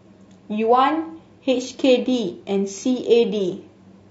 Yuan H K D and C A D